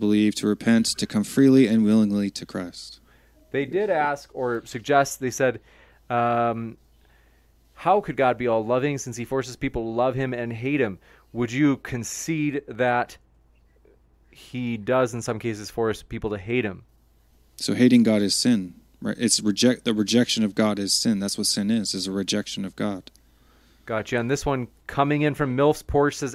believe, to repent, to come freely and willingly to Christ. They did ask or suggest, they said, um, How could God be all loving since he forces people to love him and hate him? Would you concede that he does, in some cases, force people to hate him? So hating God is sin, right? It's reject the rejection of God is sin. That's what sin is, is a rejection of God. Gotcha. And this one coming in from MILF's Porch says